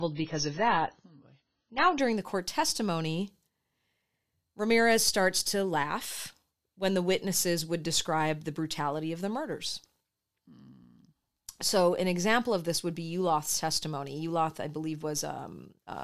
because of that. Oh now, during the court testimony, Ramirez starts to laugh when the witnesses would describe the brutality of the murders. So, an example of this would be Uloth's testimony. Uloth, I believe, was um,